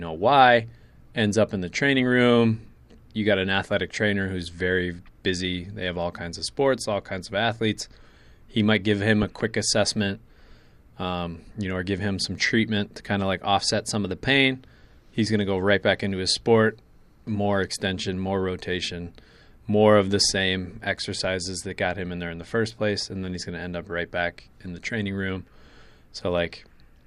know why, ends up in the training room. You got an athletic trainer who's very busy. They have all kinds of sports, all kinds of athletes. He might give him a quick assessment, um, you know, or give him some treatment to kind of like offset some of the pain. He's going to go right back into his sport, more extension, more rotation more of the same exercises that got him in there in the first place, and then he's going to end up right back in the training room. So like,